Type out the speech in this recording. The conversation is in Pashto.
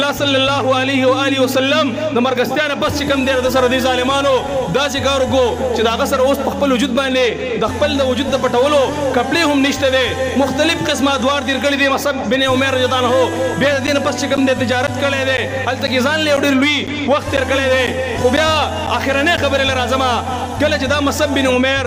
الله صلی الله علیه و آله وسلم د مرګستانه پس چې کم دیر د سره دي ظالمانو داسې کار وکړو چې دا غسر اوس په خپل وجود باندې د خپل د وجود د پټولو کپړې هم نشته ده دی مختلف قسمه دوار دیر کړی دی مصعب بن عمر رضی الله عنه به دین پس چې کوم د تجارت کړی دی الته کې ځان له وړ لوی وخت تیر کړی دی خو بیا اخرنه خبره لرازمه کله چې دا مصعب بن عمر